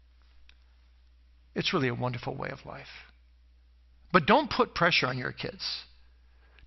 It's really a wonderful way of life. But don't put pressure on your kids